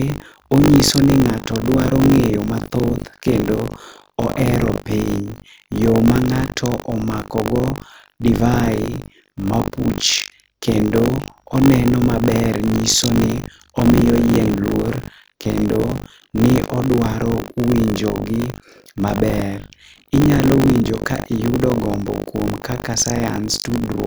nonyiso ni ng'ato dwaro ng'eyo mathoth kendo ohero piny. Yo ma ng'ato omako go divai mapuch kendo oneno maber nyiso ni omiyo yien luor kendo ni odwaro winjogi maber. Inyalo winjo ka iyudo gombo kuom kaka science tudruok